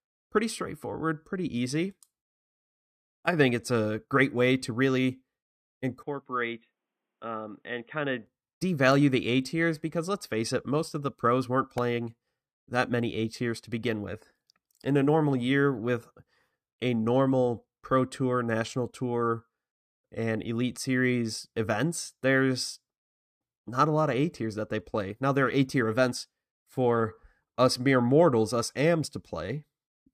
Pretty straightforward, pretty easy. I think it's a great way to really incorporate um, and kind of devalue the A tiers because let's face it, most of the pros weren't playing that many A tiers to begin with. In a normal year with a normal pro tour, national tour, and elite series events, there's not a lot of A tiers that they play. Now there are A tier events for us mere mortals, us AMs to play,